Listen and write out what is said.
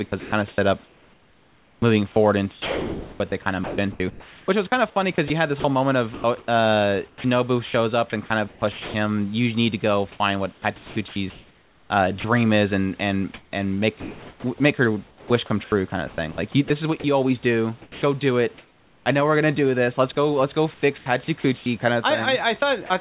because it kind of set up moving forward into what they kind of moved into, which was kind of funny because you had this whole moment of oh, uh, Shinobu shows up and kind of pushes him. You need to go find what Hachikuji's uh, dream is and and and make make her wish come true, kind of thing. Like you, this is what you always do. Just go do it. I know we're gonna do this. Let's go. Let's go fix Hachikuji, kind of thing. I, I, I thought I